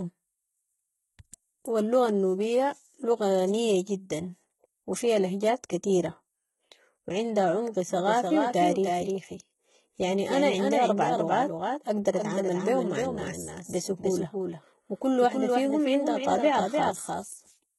و اللغة النوبية لغة غنية جدا و فيها لهجات كتيرة و عندها عمق ثقافي و تاريخي، يعني انا عندي اربعة لغات اقدر اتعامل بيهم مع الناس بسهولة و كل واحدة فيهم عندها طابعها الخاص.